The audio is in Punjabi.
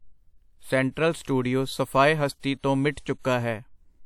ਸੈਂਟਰਲ ਸਟੂਡੀਓ ਸਫਾਏ ਹਸਤੀ ਤੋਂ ਮਿੱਟ ਚੁੱਕਾ ਹੈ.